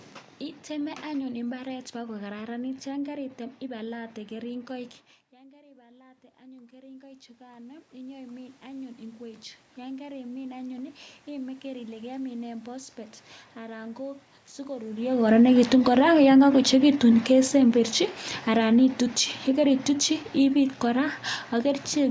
Iteme anyun imbaret ko kararanit yon karitem ibalate keringoik yan karibalate keringoik chukan nyoimin anyun ikwechu, yan karimin anyun iker ile kemine phosphate anan ko si korurio ko kororenitu, kora yan kokoechekitu kesembeshi anan itutchi yan karitukji ibik kora ak kerichek